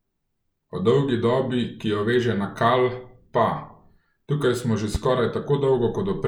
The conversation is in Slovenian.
O dolgi dobi, ki jo veže na Kal, pa: "Tukaj smo že skoraj tako dolgo kot